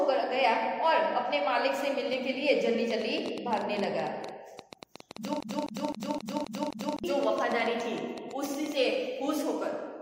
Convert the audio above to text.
होकर गया और अपने मालिक से मिलने के लिए जल्दी जल्दी भागने लगा जो जो वफादारी थी उससे खुश होकर